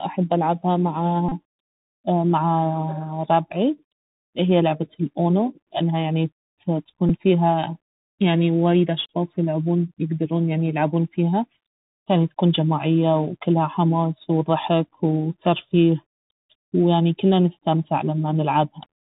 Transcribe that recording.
احب العبها مع مع ربعي اهي لعبة الاونو لانها يعني تكون فيها يعني وايد اشخاص يلعبون يقدرون يعني يلعبون فيها فتكون جماعية وكلها حماس وضحك وترفيه ويعني كلنا نستمتع لما نلعبها